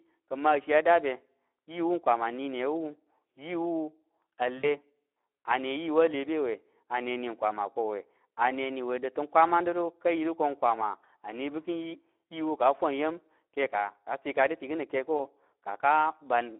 ki man chi a dabe, yiwu ng kwama ale ane yiwu, yiwu a le aneyiwu le bewe a neni kwama kowe, a ne niwe ditin kwaman didu ka yidu ko kwama nibu kin yiwu ka fwan yam keka ka sikadu to kini keko ka ka ban